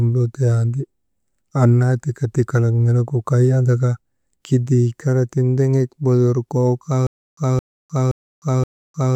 loo teyandi, annaa tika ti kalak nenegu kay andaka, kidii kara ti ndeŋek mbodorkoo kaa,